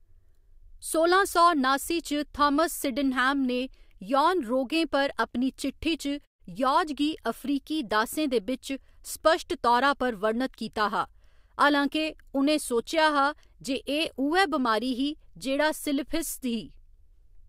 सोलां सौ नास्सी च थामस सिडेनहैम ने यौन रोगें पर अपनी चिट्ठी च यौज गी अफ्रीकी दासें दे बिच्च स्पश्ट तौरा पर वर्णत कीता हा, हालांके उ'नें सोचेआ हा जे एह्‌‌ उ'ऐ बमारी ही जेह्‌‌ड़ा सिफिलिस ही।